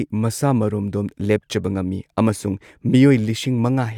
ꯃꯁꯥ ꯃꯔꯣꯝꯗꯣꯝ ꯂꯦꯞꯆꯕ ꯉꯝꯃꯤ ꯑꯃꯁꯨꯡ ꯃꯤꯑꯣꯢ ꯂꯤꯁꯤꯡ ꯃꯉꯥ